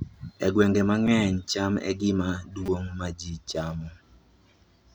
E gwenge mang'eny, cham e gima duong' ma ji chamo